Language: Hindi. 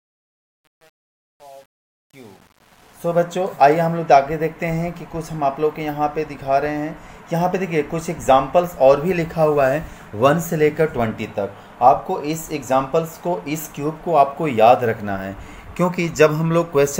द प्रॉपर्टीज़ ऑफ क्यूब सो बच्चों आइए हम लोग आगे देखते हैं कि कुछ हम आप लोग के यहाँ पे दिखा रहे हैं यहाँ पे देखिए कुछ एग्ज़ाम्पल्स और भी लिखा हुआ है वन से लेकर ट्वेंटी तक आपको इस एग्ज़ाम्पल्स को इस क्यूब को आपको याद रखना है क्योंकि जब हम लोग क्वेश्चन